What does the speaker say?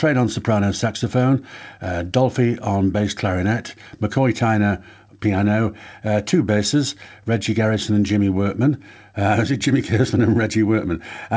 on soprano saxophone, uh, Dolphy on bass clarinet, McCoy Tyner piano, uh, two basses, Reggie Garrison and Jimmy Workman. Uh, was it Jimmy Kirsten and Reggie Workman?